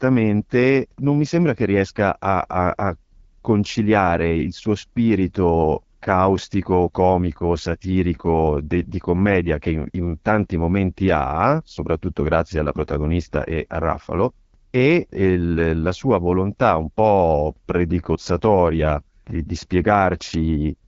onestamente non mi sembra che riesca a, a, a conciliare il suo spirito caustico, comico, satirico, de- di commedia che in, in, tanti momenti ha, soprattutto grazie alla protagonista e a Raffalo, e il, la sua volontà un po' predicozzatoria di, di spiegarci